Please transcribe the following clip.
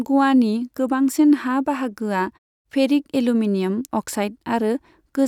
ग'वानि गोबांसिन हा बाहागोआ फेरिक एल्युमिनियम अक्साइड आरो